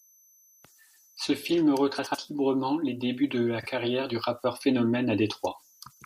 Ce film retrace librement les débuts de la carrière du rappeur phénomène à Détroit.